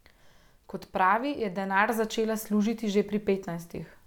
Kot pravi, je denar začela služiti že pri petnajstih.